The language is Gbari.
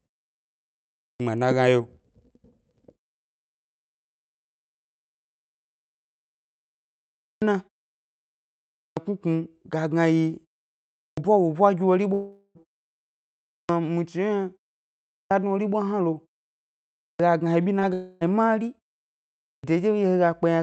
ɓegbmadna gna yio, ɓena ynaknuknu ga gna yi wobwa-wobwa gi wori ʻbwa kuma mi chi ʻwye yna he ga dna wori ɓwa hna lo ga gna he ɓyinayi yi mari, ede nɗye he ga kpe yna